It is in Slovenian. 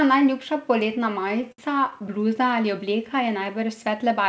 najljubša poletna majica, bluza ali obleka je najbrž svetle